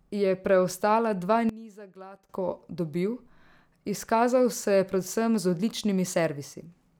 je preostala dva niza gladko dobil, izkazal se je predvsem z odličnimi servisi.